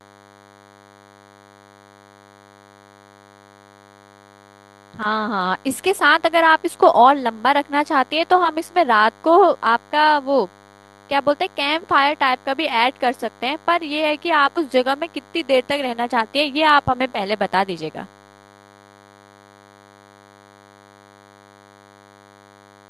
हाँ हाँ इसके साथ अगर आप इसको और लंबा रखना चाहती हैं तो हम इसमें रात को आपका वो क्या बोलते हैं कैंप फायर टाइप का भी ऐड कर सकते हैं पर यह है कि आप उस जगह में कितनी देर तक रहना चाहती हैं ये आप हमें पहले बता दीजिएगा